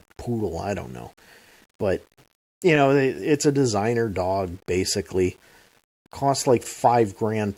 poodle, I don't know. But, you know, it's a designer dog, basically. Costs like five grand